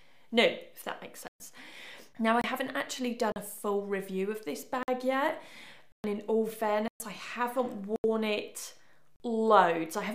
new, no, if that makes sense. Now, I haven't actually done a full review of this bag yet. And in all fairness, I haven't worn it loads. I haven't